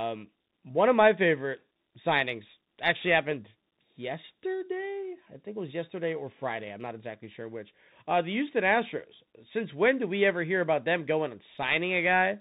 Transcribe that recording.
Um, one of my favorite signings actually happened yesterday. I think it was yesterday or Friday. I'm not exactly sure which. Uh, the Houston Astros. Since when do we ever hear about them going and signing a guy